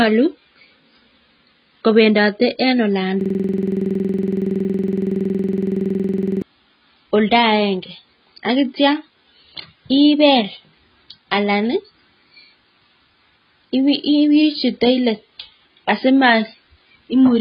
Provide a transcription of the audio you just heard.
kobendote en olon oldo agenge ak kityo ibel alan iwirchi toilet asimaimurit